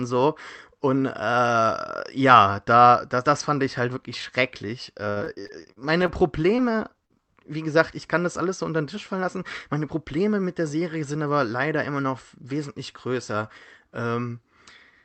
so. Und äh, ja, da, da, das fand ich halt wirklich schrecklich. Äh, meine Probleme, wie gesagt, ich kann das alles so unter den Tisch fallen lassen. Meine Probleme mit der Serie sind aber leider immer noch wesentlich größer. Ähm,